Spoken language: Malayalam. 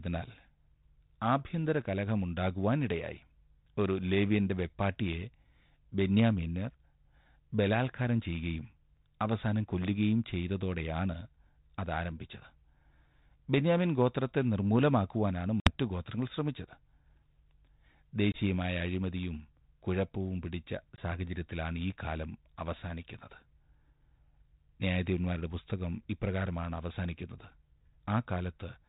ആഭ്യന്തര കലഹമുണ്ടാകുവാനിടയായി ഒരു ലേവ്യൻ്റെ വെപ്പാട്ടിയെ ബെന്യാമീനർ ബലാത്കാരം ചെയ്യുകയും അവസാനം കൊല്ലുകയും ചെയ്തതോടെയാണ് അതാരംഭിച്ചത് ബെന്യാമിൻ ഗോത്രത്തെ നിർമൂലമാക്കുവാനാണ് മറ്റു ഗോത്രങ്ങൾ ശ്രമിച്ചത് ദേശീയമായ അഴിമതിയും കുഴപ്പവും പിടിച്ച സാഹചര്യത്തിലാണ് ഈ കാലം അവസാനിക്കുന്നത് ന്യായാധിപന്മാരുടെ പുസ്തകം ഇപ്രകാരമാണ് അവസാനിക്കുന്നത് ആ കാലത്ത്